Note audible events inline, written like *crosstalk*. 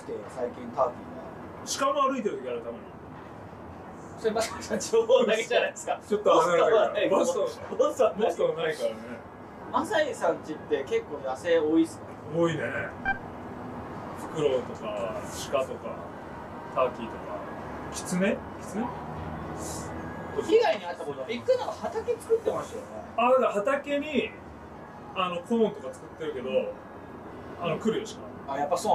て最近ターキーが鹿も歩いてる時あるたまにそれまさか情報だけじゃないですか *laughs* ちょっと離れてるボストンボストンボストンないからねマサイさんちって結構野生多いっすか多いねフクロウとか鹿とかターキーとかキツネキツネ被害に遭ったこと一回なんか畑作ってましたよねあだから畑にあのコーンとか作ってるけど、あの来るよしかあやっぱそう